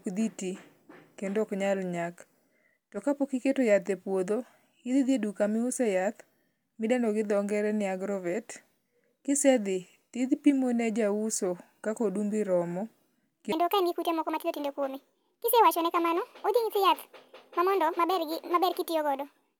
dhi ti kendo ok nyal nyak. To ka pok iketo yath e puodho i dhi e duka miuse yath midendo gi dho ngere ni agrovet. Kise dhi tidhipimo ne ja ujso kaka odumbi romo kendo ka en gi kute moko matindo tindo kuome. Kisewachone kamano odhi nyisi yath ma mondo maber kitiyogodo